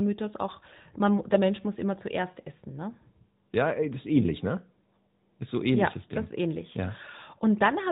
Mythos auch, man, der Mensch muss immer zuerst essen, ne? Ja, äh, das ist ähnlich, ne? Ist so ähnliches ja, Ding. Das ist ähnlich. Ja. Und dann